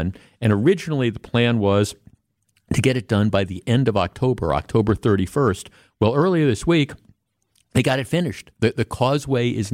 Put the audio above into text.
And originally, the plan was to get it done by the end of October, October 31st. Well, earlier this week, they got it finished. The, the causeway is